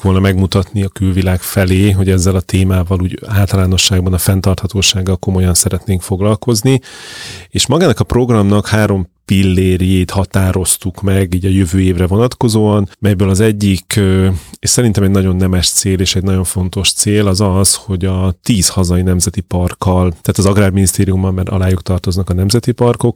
volna megmutatni a külvilág felé, hogy ezzel a témával úgy általánosságban a fenntarthatósággal komolyan szeretnénk foglalkozni. És magának a programnak három pillérjét határoztuk meg így a jövő évre vonatkozóan, melyből az egyik, és szerintem egy nagyon nemes cél és egy nagyon fontos cél az az, hogy a tíz hazai nemzeti parkkal, tehát az Agrárminisztériummal, mert alájuk tartoznak a nemzeti parkok,